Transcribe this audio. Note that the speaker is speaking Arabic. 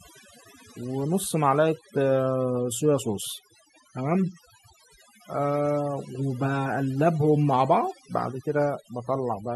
ونص معلقة آه، صويا صوص تمام آه وبقلبهم مع بعض بعد كده بطلع بقى